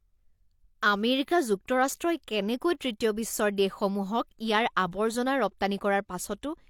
America যুক্তৰাষ্ট্ৰই কেনেকৈ তৃতীয় বিশ্বৰ দেশসমূহক ইয়াৰ আৱৰ্জনা ৰপ্তানি কৰাৰ পাছতো